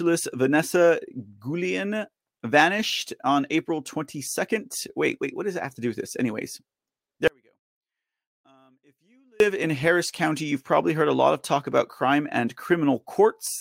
Vanessa Guillén vanished on April 22nd. Wait, wait, what does that have to do with this? Anyways, there live in Harris County, you've probably heard a lot of talk about crime and criminal courts.